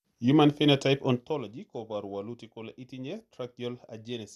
human Phenotype Ontology koporu wolutik kole itinye Tracheal agenesis.